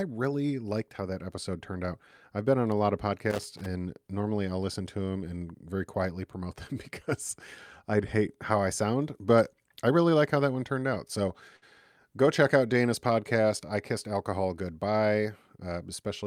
really liked how that episode turned out. I've been on a lot of podcasts, and normally I'll listen to them and very quietly promote them because I'd hate how I sound, but I really like how that one turned out. So go check out Dana's podcast, I Kissed Alcohol Goodbye, uh, especially